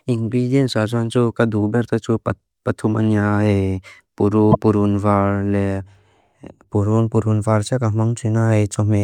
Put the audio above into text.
Íngvidiín sátsánsu ka dhúbertátsu patthu mañá purún, purún vár, le. Purún, purún vár sá ka hamang triná, é tsaumé